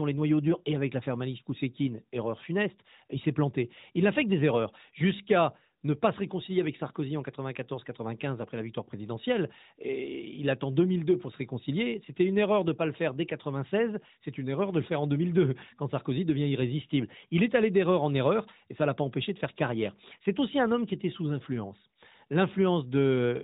les noyaux durs et avec l'affaire malice Kousseki erreur funeste, il s'est planté. Il a fait que des erreurs, jusqu'à ne pas se réconcilier avec Sarkozy en 94-95 après la victoire présidentielle. Et il attend 2002 pour se réconcilier. C'était une erreur de ne pas le faire dès 96. C'est une erreur de le faire en 2002 quand Sarkozy devient irrésistible. Il est allé d'erreur en erreur et ça l'a pas empêché de faire carrière. C'est aussi un homme qui était sous influence l'influence de